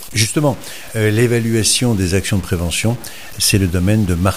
Justement, euh, l'évaluation des actions de prévention, c'est le domaine de